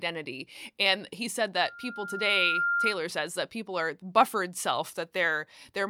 identity. And he said that people today, Taylor says that people are buffered self, that they're they're